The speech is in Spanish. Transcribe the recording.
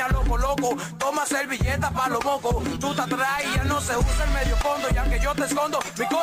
loco loco. Toma servilleta pa' lo moco. Tú te atraes ya no se usa el medio fondo. Y aunque yo te escondo, mi coro